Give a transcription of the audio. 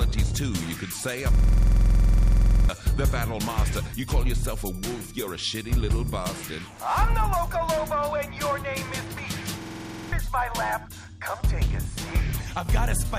qualities too. You could say I'm the battle master. You call yourself a wolf, you're a shitty little bastard. I'm the local Lobo, and your name is me. is my lap, come take I've got a spiky